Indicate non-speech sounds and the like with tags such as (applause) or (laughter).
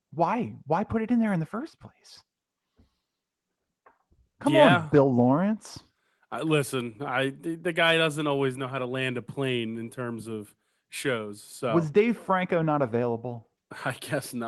Why? Why put it in there in the first place? Come yeah. on, Bill Lawrence. I, listen, I the guy doesn't always know how to land a plane in terms of shows. So was Dave Franco not available? (laughs) I guess